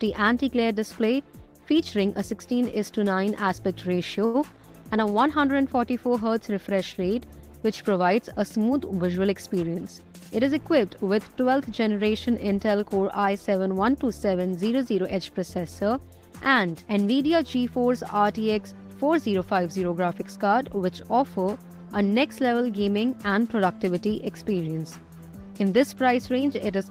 anti-glare display featuring a 16:9 aspect ratio and a 144Hz refresh rate which provides a smooth visual experience. It is equipped with 12th generation Intel Core i7-12700H processor and NVIDIA GeForce RTX 4050 graphics card which offer a next-level gaming and productivity experience. In this price range, it is